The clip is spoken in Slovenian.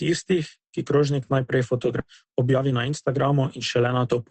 tistih, ki krožnik najprej fotografira, objavi na instagramu in šele nato